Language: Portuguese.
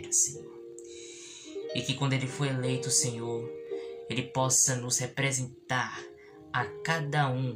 Senhor. E que quando ele for eleito, Senhor, ele possa nos representar a cada um